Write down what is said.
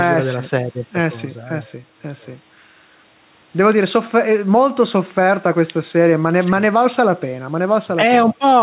chiusura eh della sì, serie. Eh, cosa, sì, eh, eh. sì, eh sì. Devo dire, soff- molto sofferta questa serie, ma ne, ma ne valsa la pena. Ma ne valsa la è, pena.